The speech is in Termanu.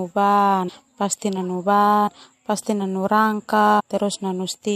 ban, pasti nanu rangka, terus nanu stir.